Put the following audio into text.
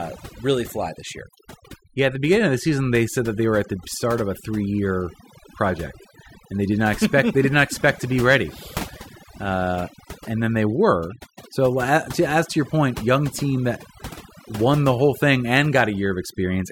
really fly this year. Yeah, at the beginning of the season, they said that they were at the start of a three-year project and they did not expect they did not expect to be ready. Uh, and then they were. So as to your point, young team that won the whole thing and got a year of experience